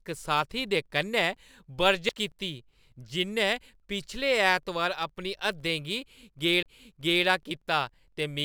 इक साथी दे कन्नै बरजश कीती जि'न्नै पिछले ऐतबार अपनी हद्दें गी गेडा कीता ते